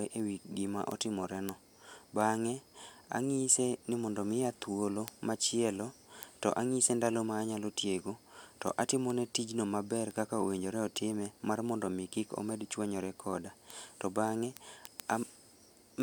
ewii gima otimoreno ban'ge anyise ni mondo omiya thuolo machielo to anyise ndalo ma anyalo tiyo go to atimone tijno maber kaka owinjore otime mar mondo omi kik omed chwanyore koda to bang'e a